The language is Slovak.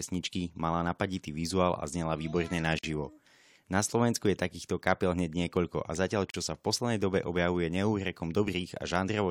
pesničky, mala napaditý vizuál a znela výborne naživo. Na Slovensku je takýchto kapel hneď niekoľko a zatiaľ čo sa v poslednej dobe objavuje neúrekom dobrých a žánrovo